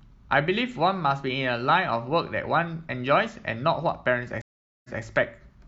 I believe one must be in a line of work that one enjoys and not what parents expect